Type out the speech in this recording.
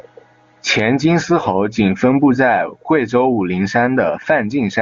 黔金丝猴仅分布在贵州武陵山的梵净